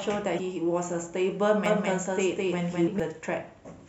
showed that he he was a stable mental state when he made the threat